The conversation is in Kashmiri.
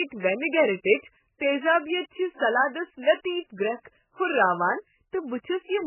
وینیگریٹٕچ تیزابیت چھ سلادس لطیف گرٛکھ ہرراوان تہٕ بہٕ چھس یہِ